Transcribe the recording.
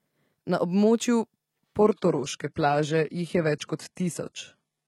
Na območju portoroške plaže jih je več kot tisoč.